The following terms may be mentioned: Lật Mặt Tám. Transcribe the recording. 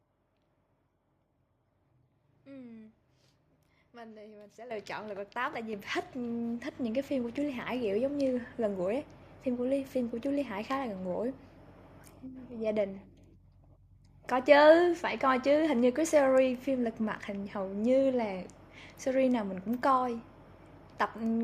Mình thì mình sẽ lựa chọn Lật Mặt Tám tại vì thích thích những cái phim của chú Lý Hải, kiểu, giống như gần gũi ấy. Phim của Lý phim của chú Lý Hải khá là gần gũi, gia đình. Có chứ, phải coi chứ, hình như cái series phim Lật Mặt hình hầu như là series nào mình cũng coi, tập